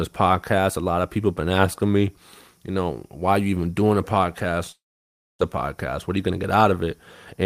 this podcast. A lot of people have been asking me, you know, why you even doing a podcast? podcast? What are you going to get out of it?